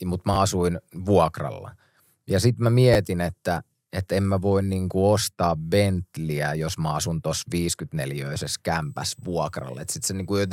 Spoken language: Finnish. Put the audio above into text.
mutta mä asuin vuokralla. Ja sitten mä mietin, että – että en mä voi niin kuin ostaa Bentleyä, jos mä asun tuossa 54-öisessä kämpäs vuokralle. Että sitten se niin kuin